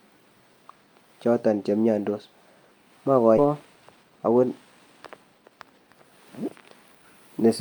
choton chemiandos moe neng'om ako nesip